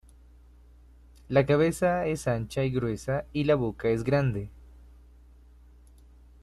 La cabeza es ancha y gruesa y la boca es grande.